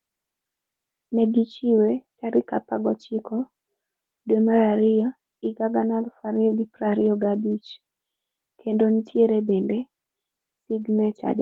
Negichiwe tarik apagochiko dwe marario, higa gana eluf ario gi prario gabich. Kendo ntiere bende signature